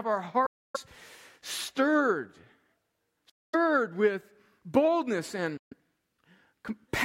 our hearts stirred, stirred with boldness and